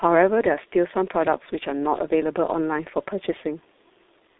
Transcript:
however there are still some products which are not available online for purchasing